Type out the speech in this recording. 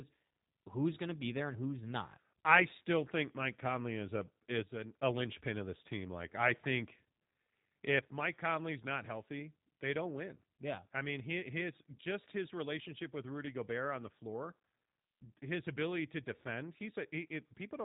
who's gonna be there and who's not? I still think Mike Conley is a is an, a linchpin of this team. Like I think if Mike Conley's not healthy, they don't win. Yeah. I mean, his, his just his relationship with Rudy Gobert on the floor, his ability to defend. He's a he, it, people don't